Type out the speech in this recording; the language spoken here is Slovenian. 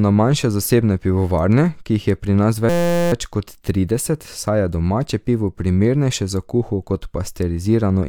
na manjše zasebne pivovarne, ki jih je pri nas več kot trideset, saj je domače pivo primernejše za kuho kot pasterizirano